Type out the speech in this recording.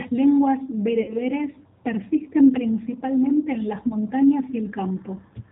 lenguas bereberes persisten principalmente en las montañas y el campo.